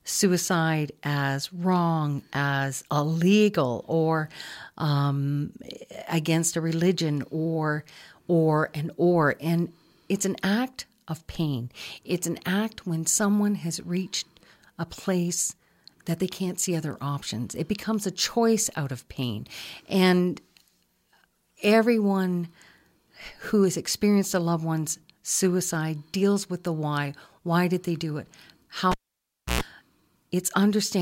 suicide as wrong, as illegal, or um, against a religion, or or and or, and it's an act of pain. It's an act when someone has reached a place that they can't see other options. It becomes a choice out of pain. And everyone who has experienced a loved one's suicide deals with the why. Why did they do it? How It's understanding